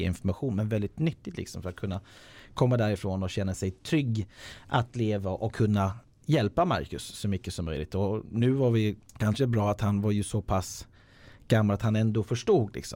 information men väldigt nyttigt liksom för att kunna komma därifrån och känna sig trygg att leva och kunna hjälpa Marcus så mycket som möjligt. Och nu var vi kanske bra att han var ju så pass gammal att han ändå förstod liksom.